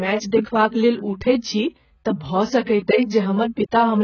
match देखबाक लेल उठैत छी तँ भऽ सकैत अछि जे हमर पिता हमरा